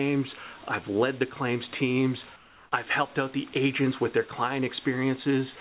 claims, I've led the claims teams, I've helped out the agents with their client experiences,